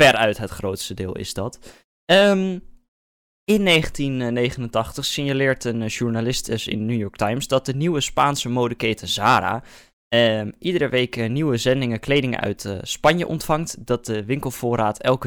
veruit het grootste deel is dat. Um, in 1989 signaleert een eh, journalist dus in de New York Times dat de nieuwe Spaanse modeketen Zara ehm, iedere week eh, nieuwe zendingen kleding uit eh, Spanje ontvangt, dat de winkelvoorraad elke